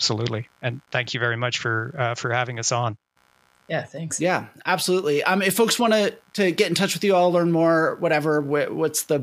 Absolutely, and thank you very much for uh, for having us on. Yeah, thanks. Yeah, absolutely. Um, if folks want to to get in touch with you, all learn more, whatever. Wh- what's the